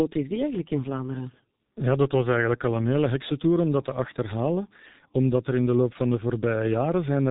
groot is die eigenlijk in Vlaanderen? Ja, dat was eigenlijk al een hele heksentoer om dat te achterhalen. Omdat er in de loop van de voorbije jaren zijn er